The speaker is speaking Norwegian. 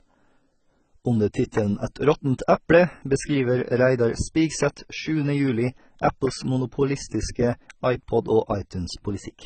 Under tittelen «Et råttent eple» beskriver Reidar Spigseth 7. juli Apples monopolistiske iPod- og iTunes-politikk.